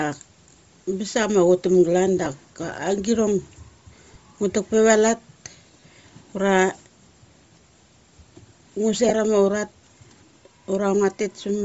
am bes ia cha ma chutam galan, dak ang ang githok ngu tek pe va lat ura ngu ser ama aurat ura ngna tet sa ma